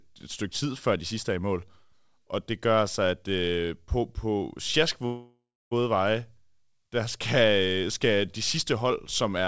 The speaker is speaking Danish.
et, stykke tid, før de sidste er i mål. Og det gør altså, at øh, på, på våde veje, der skal, skal de sidste hold, som er